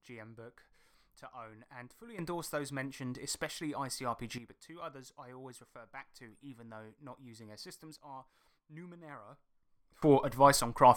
GM book." to own and fully endorse those mentioned, especially ICRPG, but two others I always refer back to, even though not using their systems, are Numenera for advice on crafting